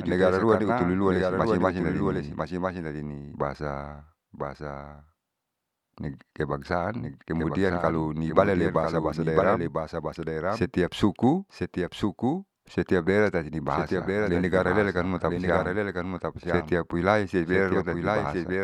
juta esa karna negarari liu hutulilua masin masin tati ini bahasa neg kebangsaan kemudian kalo nibahasa daerah setiap suku setiap daerah tatini bahasa alela negara lela haruma tapasiam setiap wilaya seberu